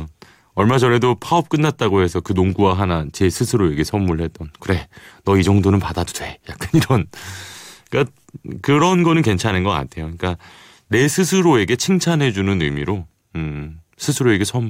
얼마 전에도 파업 끝났다고 해서 그 농구화 하나 제 스스로에게 선물했던 그래, 너 이 정도는 받아도 돼. 약간 이런. 그러니까 그런 거는 괜찮은 것 같아요. 그러니까 내 스스로에게 칭찬해주는 의미로, 음, 스스로에게 선물을